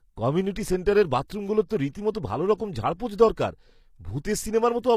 Community সেন্টারের বাথরুমগুলোর তো রীতিমতো ভালোরকম ঝাড়পোঁছ দরকার। ভূতের সিনেমার মতো